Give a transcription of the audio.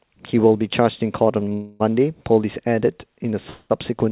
he will be charged in court on Monday police added in a subsequent